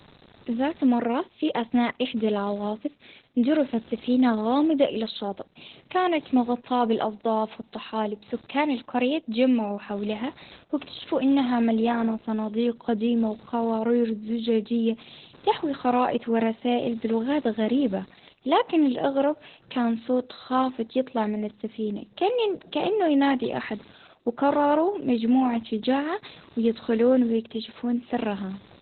ذات مرة في أثناء إحدى العواطف جرفت سفينة غامضة إلى الشاطئ، كانت مغطاة بالأصداف، والطحالب، سكان القرية تجمعوا حولها، وأكتشفوا إنها مليانة صناديق قديمة، وقوارير زجاجية، تحوي خرائط ورسائل بلغات غريبة، لكن الأغرب كان صوت خافت يطلع من السفينة، كإنه ينادي أحد وقرروا يتجمعوا تجاهه ويدخلون ويكتشفون سرها.